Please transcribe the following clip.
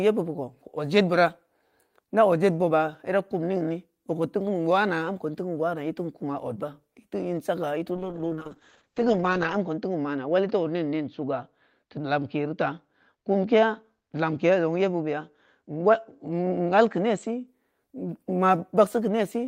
yebi koō orjebra nda orjed bobba jda kum nning ni orko tikin wana un ko nutikin wana jitikum kuma ordba iti nsagga jtti teud leuno tikin mana am koo ntikim mana wal jti ord ning nen suuga toh lemke di taa kum keya lemkea zoog yebbe beya ni hulki nesi nma vag si ki nesi